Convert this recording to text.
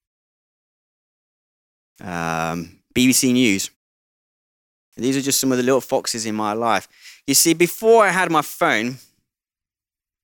um, BBC News, these are just some of the little foxes in my life. You see, before I had my phone,